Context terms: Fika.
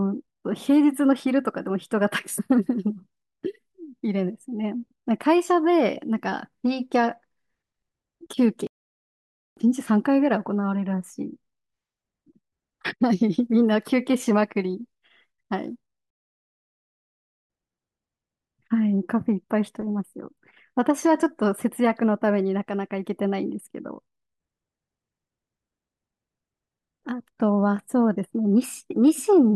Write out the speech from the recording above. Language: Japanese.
平日の昼とかでも人がたくさん いるんですね。会社で、なんか、フリーキャ、休憩1日3回ぐらい行われるらしい。はい。みんな休憩しまくり。はい。はい。カフェいっぱい人いますよ。私はちょっと節約のためになかなか行けてないんですけど。あとはそうですね。ニシ、ニシン